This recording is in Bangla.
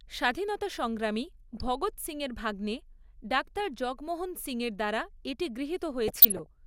স্বাধীনতা সংগ্রামী ভগৎ সিংয়ের ভাগ্নে ডাক্তার জগমোহন সিংয়ের দ্বারা এটি গৃহিত হয়েছিল।